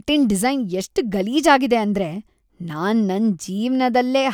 ಷರ್ಟಿನ್‌ design ಎಷ್ಟ್‌ ಗಲೀಜಾಗಿದೆ ಅಂದ್ರೆ ನಾನ್‌ ನನ್ ಜೀವ್ಮಾನ್ದಲ್ಲೇ